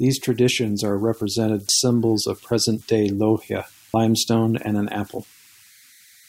These traditions are represented by symbols of present-day Lohja: limestone and an apple.